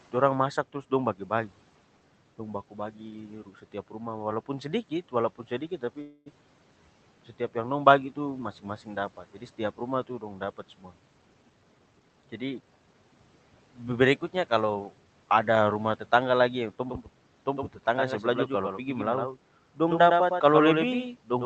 dorang masak trus dong bagi-bagi. Dong baku bai setiap rumah, walaupun sedikit walaupun sedikit- tapi setiap yang dong bagi itu masing-masing dapat. Jadi setiap rumah itu dong dapat semua. Jadi, berikutnya kalo ada rumah tetangga lagi yang tong pu tong pu- tetangga sebelah juga kalo pigi melaut, dong dapat, kalo lebih, dong bagi